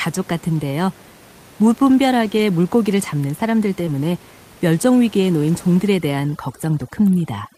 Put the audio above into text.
가족 같은데요. 무분별하게 물고기를 잡는 사람들 때문에 멸종 위기에 놓인 종들에 대한 걱정도 큽니다.